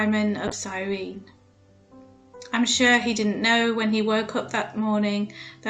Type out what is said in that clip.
Simon of Cyrene. I'm sure he didn't know when he woke up that morning